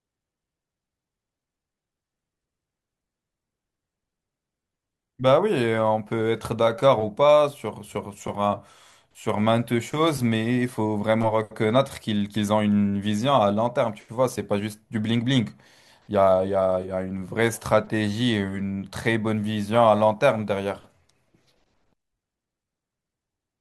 Bah oui, et on peut être d'accord ou pas sur, sur, sur, un- sur maintes choses, mais il faut vraiment reconnaître qu'ils qu'ils ont une vision à long terme. Tu vois, c'est pas juste du bling-bling. Il y a, il y a, il y a une vraie stratégie et une très bonne vision à long terme derrière.